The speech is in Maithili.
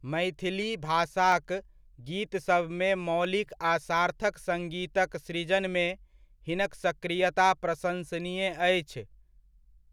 मैथिली भाषाक गीतसभमे मौलिक आ सार्थक सङ्गीतक सृजनमे हिनक सक्रियता प्रशन्सनीय अछि।